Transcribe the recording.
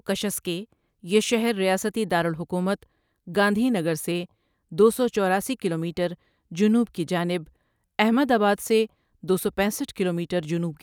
کشسکے یہ شہر ریاستی دارالحکومت گاندھی نگر سے دو سو چوراسی کلومیٹر جنوب کی جانب، احمد آباد سے دو سو پنیسٹھ کلومیٹر جنوب